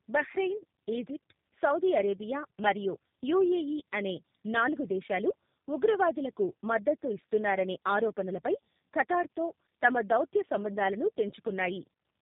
Bahrain, Egypt, Saudi Arabia మరియు UAE అనే నాలుగు దేశాలు 'ఉగ్రవాదులకు' మద్దతు ఇస్తున్నారనే ఆరోపణలపై ఖతార్తో తమ దౌత్య సంబంధాలను తెంచుకున్నాయి.